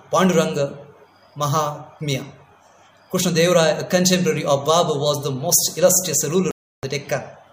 Pandurang Mahamya. Krishnadevaraya, a contemporary of Baba, was the most illustrious ruler the Deccan.